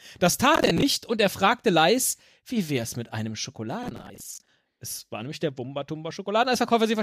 Das tat er nicht und er fragte leis, wie wär's mit einem Schokoladeneis? Es war nämlich der Bumba-Tumba Schokoladeneisverkäufer, Sie